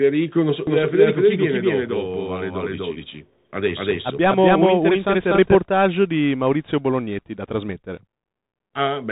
Federico. So, eh, Federico, chi viene dopo alle 12? Adesso. Abbiamo un interessante reportage di Maurizio Bolognetti da trasmettere. Ah, beh,